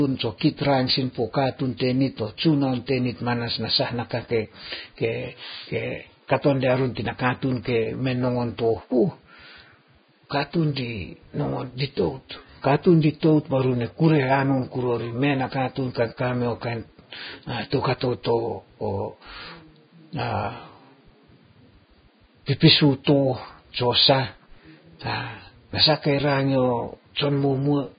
tsi kit rang sin puo katuun tenit, o tsunaon tenit manas na sahanka ke kato diarun tin nakatuun ke mei nongon tooh puh. Katuun di tout. Katuun di tout be run kure hanon kuru orih, mei a nakatuun ka kame yo kain toukato to pipisu tooh, tsio sah. Nasah kei rang yo tsonmumuo,